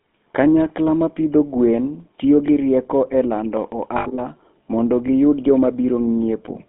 Kanyakla ma pidho gwen tiyo gi rieko e lando ohala mondo giyud joma biro ng'iepo.